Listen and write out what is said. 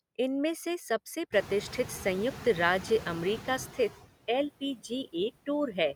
इनमें से सबसे प्रतिष्ठित संयुक्त राज्य अमरिका स्थित L P G A tour है।